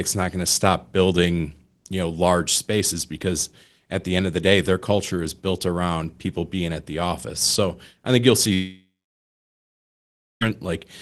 not going to stop building you know large spaces because at the end of the day, their culture is built around people being at the office. So I think you'll see footprint. Like